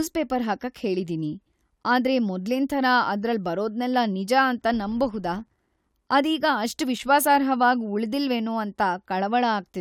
Paper ಹಾಕಕ್‌ ಹೇಳಿದೀನಿ. ಆದ್ರೆ ಮೊದ್ಲಿನ್‌ ಥರ ಅದ್ರಲ್ಲ್‌ ಬರೋದ್ನೆಲ್ಲ ನಿಜ ಅಂತ ನಂಬ್‌ಬಹುದಾ, ಅದೀಗ ಅಷ್ಟ್‌ ವಿಶ್ವಾಸಾರ್ಹವಾಗ್‌ ಉಳ್ದಿಲ್ವೇನೋ ಅಂತ ಕಳವಳ ಆಗ್ತಿದೆ.